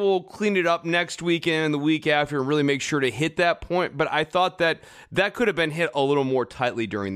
will clean it up next weekend and the week after and really make sure to hit that point. But I thought that that could have been hit a little more tightly during